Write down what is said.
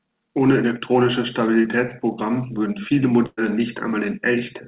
Ohne Elektronisches Stabilitätsprogramm würden viele Modelle nicht einmal den Elchtest